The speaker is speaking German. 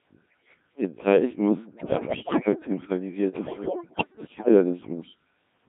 Der Zarismus war eine stärker zentralisierte Form des Feudalismus.